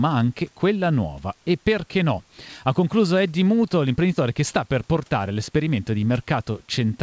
ma anche quella nuova. E perché no? Ha concluso Eddie Muto, l'imprenditore che sta per portare l'esperimento di mercato centrale